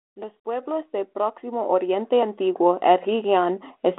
Los pueblos del Próximo Oriente Antiguo erigían